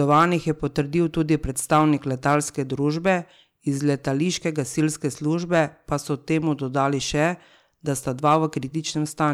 poškodovanih je potrdil tudi predstavnik letalske družbe, iz letališke gasilske službe pa so temu dodali še, da sta dva v kritičnem